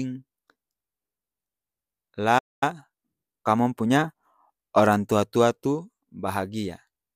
la kamong punya orang tua-tua tu bahagia?